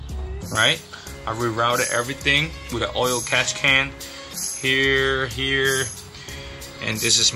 right I rerouted everything with an oil catch can here here and this is